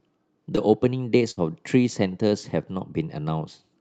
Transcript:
the opening dates of the three centres have not been announced